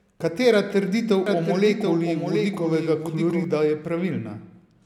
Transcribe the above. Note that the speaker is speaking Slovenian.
Katera trditev o molekuli vodikovega klorida je pravilna?